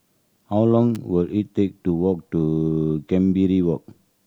how long will it take to walk to Walk